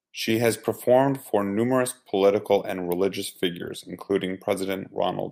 She has performed for numerous political and religious figures, including President Ronald